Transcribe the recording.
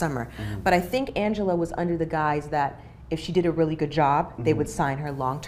summer. Mm-hmm. But I think Angela was under the guise that if she did a really good job, they would sign her long